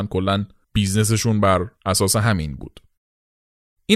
کلا بیزنسشون بر اساس همین بود این